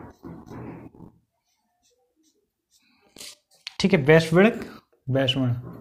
ठीक है वैश्विक वैश्वण